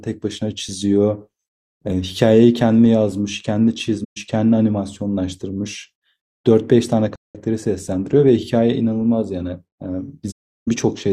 tek başına çiziyor. E, hikayeyi kendi yazmış, kendi çizmiş, kendi animasyonlaştırmış. Dört beş tane karakteri seslendiriyor ve hikaye inanılmaz yani. E, birçok